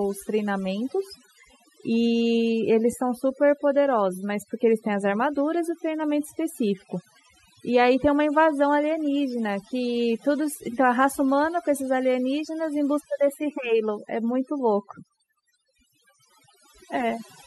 aos treinamentos. E eles são super poderosos, mas porque eles têm as armaduras e o treinamento específico. E aí tem uma invasão alienígena, que todos. Então, a raça humana com esses alienígenas em busca desse Halo. É muito louco. É,